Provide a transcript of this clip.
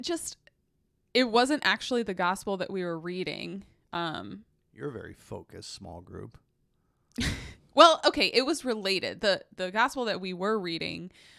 just it wasn't actually the gospel that we were reading. Um, You're a very focused small group. well, okay, it was related. the The gospel that we were reading